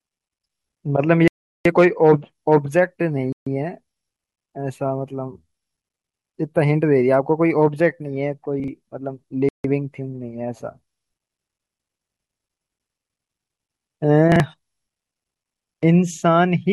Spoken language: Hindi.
मतलब ये कोई ऑब्जेक्ट नहीं है ऐसा मतलब इतना हिंट दे दिया आपको कोई ऑब्जेक्ट नहीं है कोई मतलब लिविंग थिंग नहीं है ऐसा इंसान ही